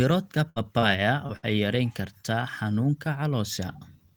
Miroodhka papayaa waxay yareyn kartaa xanuunka caloosha.